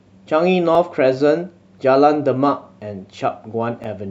Changi North Crescent Jalan Demak and Chiap Guan Avenue